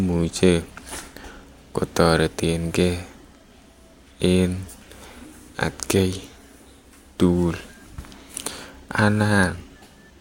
imuche kotoreten ge en atkai tugul anan